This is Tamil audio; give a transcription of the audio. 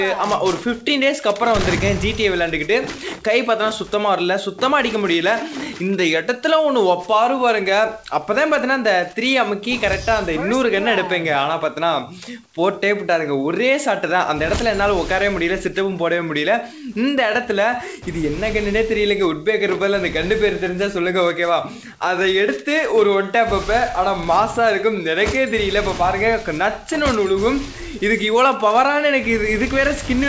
ஆமாம் ஒரு ஃபிஃப்டீன் டேஸ்க்கு அப்புறம் வந்திருக்கேன் ஜிடிஏ விளையாண்டுக்கிட்டு கை பார்த்தோன்னா சுத்தமாக வரல சுத்தமாக அடிக்க முடியல இந்த இடத்துல ஒன்று ஒப்பாரு பாருங்க அப்போ தான் பார்த்தீங்கன்னா அந்த த்ரீ அமுக்கி கரெக்டாக அந்த இன்னொரு கண்ணை எடுப்பேங்க ஆனால் பார்த்தீங்கன்னா போட்டே போட்டாருங்க ஒரே சாட்டு தான் அந்த இடத்துல என்னால் உட்காரவே முடியல சிட்டப்பும் போடவே முடியல இந்த இடத்துல இது என்ன கண்ணுனே தெரியலங்க உட்பேக்கிற பதில் அந்த கண்டு பேர் தெரிஞ்சால் சொல்லுங்கள் ஓகேவா அதை எடுத்து ஒரு ஒன் டேப் ஆனால் மாசாக இருக்கும் எனக்கே தெரியல இப்போ பாருங்கள் நச்சுன்னு ஒன்று உழுகும் இதுக்கு இவ்வளோ பவரான எனக்கு இது இதுக்கு வேறு ஸ்கின்